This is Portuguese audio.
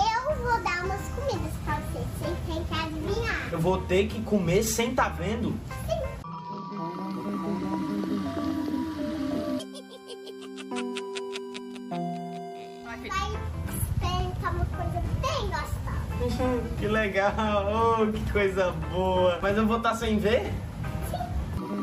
Eu vou dar umas comidas pra você, sem tentar adivinhar. Eu vou ter que comer sem tá vendo? Sim. Vai experimentar uma coisa bem gostosa. que legal, oh, que coisa boa. Mas eu vou estar tá sem ver?